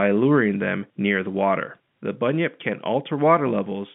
by luring them near the water. The bunyip can alter water levels,